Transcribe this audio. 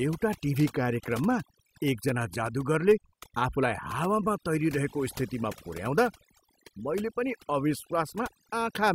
एउटा टिभी कार्यक्रममा एकजना जादुगरले आफूलाई हावामा तैरिरहेको स्थितिमा पुऱ्याउँदा मैले पनि अविश्वासमा आँखा